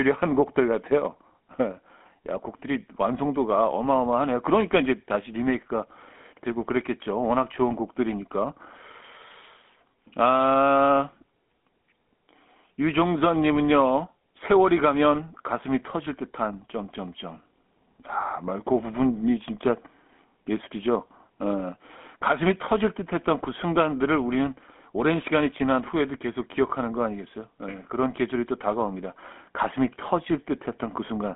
한 곡들 같아요. 야, 곡들이 완성도가 어마어마하네요. 그러니까 이제 다시 리메이크가 되고 그랬겠죠. 워낙 좋은 곡들이니까. 아, 유종선 님은요. 세월이 가면 가슴이 터질 듯한 점점점. 아, 말그 부분이 진짜 예술이죠. 에, 어, 가슴이 터질 듯했던 그 순간들을 우리는 오랜 시간이 지난 후에도 계속 기억하는 거 아니겠어요? 에, 예, 그런 계절이 또 다가옵니다. 가슴이 터질 듯했던 그 순간